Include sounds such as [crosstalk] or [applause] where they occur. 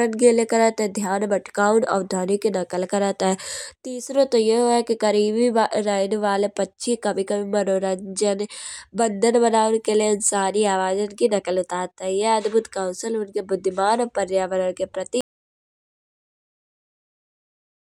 करन के लये करत है ध्यान भटकाउन और ध्वनि के नकल करत है। तीसरो तो यो है करीबी रहन वाले पक्षी कभी कभी मनोरंजन बंधन बनाउन के लये इंसानी आवाजन की नकल उतरत है। या अद्भुत [unintelligible] उनके बुद्धिमान पर्यावरण के प्रति